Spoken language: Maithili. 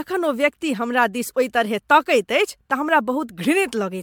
जखन ओ व्यक्ति हमरा दिस ओहि तरहेँ तकैत अछि तँ हमरा बहुत घृणित लगैत